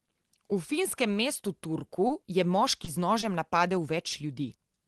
V finskem mestu Turku je moški z nožem napadel več ljudi.